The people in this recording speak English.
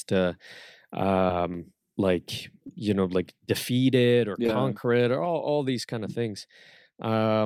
to um, like you know like defeat it or yeah. conquer it, or all all these kind of things. Um,